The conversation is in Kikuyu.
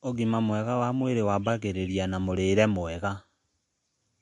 ũgima mwega wa mwĩrĩ wambagĩrĩria na mũrĩre mwega